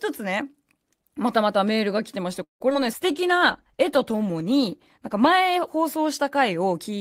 一つねまたまたメールが来てまして、こもね、素敵な絵とともに、なんか前放送した回を聞